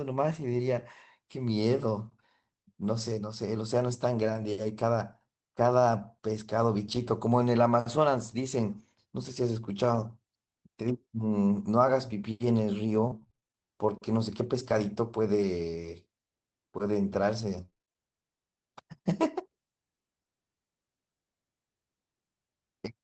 nomás y diría, qué miedo. No sé, no sé, el océano es tan grande y hay cada, cada pescado, bichito, como en el Amazonas dicen, no sé si has escuchado, te dicen, "Mm, no hagas pipí en el río porque no sé qué pescadito puede, puede entrarse,